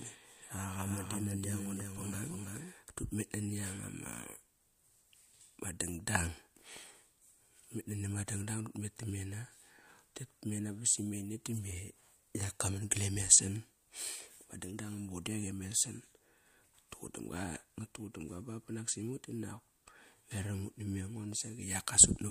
eqa qaman de naniango napangang dut met nani anga ma ma dangdang Ut met nani ama dangdang, dut met tamena. Utet mamena ba sim mene dime yaka man gale mesan Madangdang nga muqun diak e mesan Ngat tuqudamga, ngat tuqudamga bap banak si eingo danak veram mut navar aqa